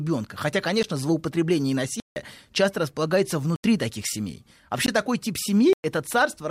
ребенка. Хотя, конечно, злоупотребление и насилие часто располагается внутри таких семей. Вообще такой тип семей это царство